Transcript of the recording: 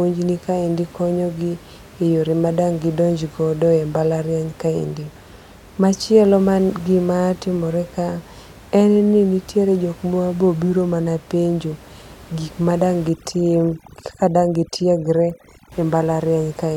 nikaendi konyogi e yore ma dang' gidonjogodo e mbalariany kaendi, machielo man gimatimore ka en nitire jok ma be obiro mana penjo gik ma dang'gitim kaka dang' gitiegre e mbalariany